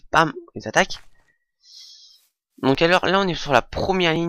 bam, ils attaquent. Donc alors là on est sur la première ligne,